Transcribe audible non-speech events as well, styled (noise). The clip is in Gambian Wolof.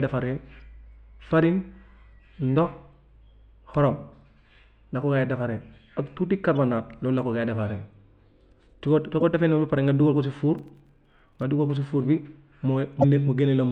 defaree, farine, ndox, xorom la ko gaa yi defaree ak tuuti carbonate loolu la ko gaa yi defaree. (unintelligible) soo ko defee noonu ba pare nga dugal ko ci fuur nga dugal ko ci fuur bi mooy génne mu génneel la